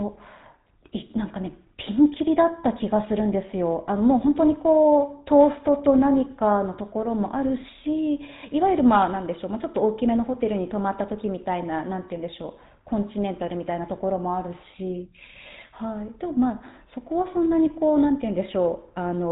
と、い、なんかね、ピンキリだった気がするんですよ。あの、もう本当にこう、トーストと何かのところもあるし、いわゆるまあ、なんでしょう、まあ、ちょっと大きめのホテルに泊まった時みたいな、なんて言うんでしょう、コンチネンタルみたいなところもあるし、はい、でもまあそこはそんなにこうなんて言うんでしょうあ